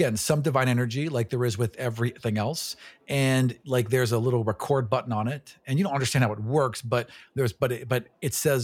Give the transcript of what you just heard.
again some divine energy, like there is with everything else, and like there's a little record button on it, and you don't understand how it works, but there's but it, but it says